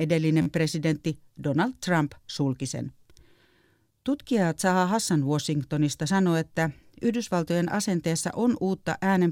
edellinen presidentti Donald Trump sulki sen. Tutkija Zaha Hassan Washingtonista sanoi, että Yhdysvaltojen asenteessa on uutta